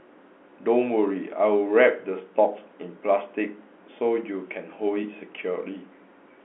don't worry I will wrap the stalks in plastic so you can hold it securely